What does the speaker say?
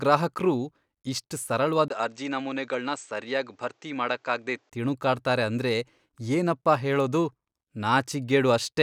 ಗ್ರಾಹಕ್ರೂ ಇಷ್ಟ್ ಸರಳ್ವಾದ್ ಅರ್ಜಿ ನಮೂನೆಗಳ್ನ ಸರ್ಯಾಗ್ ಭರ್ತಿ ಮಾಡಕ್ಕಾಗ್ದೇ ತಿಣುಕಾಡ್ತಾರೆ ಅಂದ್ರೆ ಏನಪ್ಪಾ ಹೇಳೋದು, ನಾಚಿಕ್ಗೇಡು ಅಷ್ಟೇ!